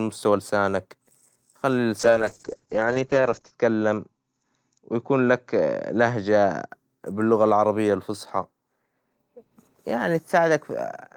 مستوى لسانك، خل لسانك يعني تعرف تتكلم، ويكون لك لهجة باللغة العربية الفصحى يعني تساعدك